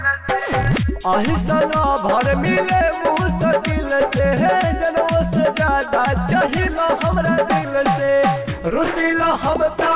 अहिसल भर मिले मुस्तकिल से है जनों से ज्यादा चाहिए हमरा दिल से रुसिल हम ता